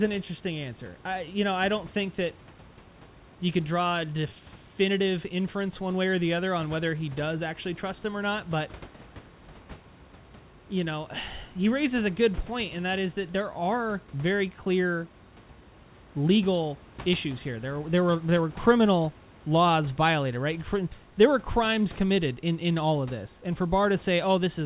an interesting answer. I you know, I don't think that you could draw a definitive inference one way or the other on whether he does actually trust him or not, but you know, he raises a good point and that is that there are very clear legal issues here. There there were there were criminal laws violated, right? there were crimes committed in, in all of this. And for Barr to say, oh, this is